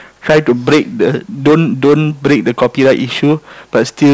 try to break the don't don't break the copyright issue but still